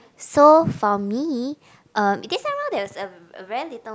so for me uh this time round there's a a very little